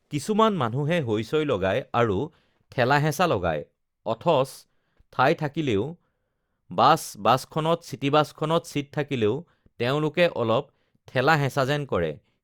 কিছুমান মানুহে হৈ-চৈ লগায় আৰু ঠেলা-হেঁচা লগায় অথচ ঠাই থাকিলেও বাছ বাছখনত, চিটিবাছখনত ছিট থাকিলেও তেওঁলোকে অলপ ঠেলা-হেঁচা যেন কৰে